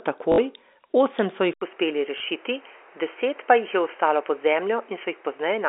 takoj, osem so jih uspeli rešiti, deset pa jih je ostalo pod zemljo in so jih pozneje